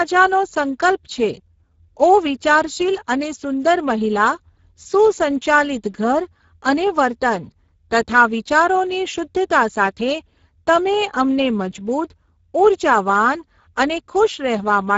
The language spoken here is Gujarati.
સંકલ્પ છે, ઓ વિચારશીલ અને સુંદર મહિલા, સુસંચાલિત ઘર અને વર્તન તથા વિચારોની શુદ્ધતા સાથે, તમે અમને મજબૂત, ઊર્જાવાન અને ખુશ રહેવા